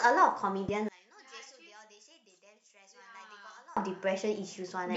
a lot of comedian right you know jae-suk they all they say they damn stress one like they got a lot of depression issues one